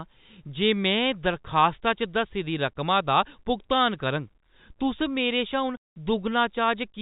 जे में दरखास्ता च दस्सी दी रकमा दा भुगतान करङ। तुस मेरे शा हून दुगना चार्ज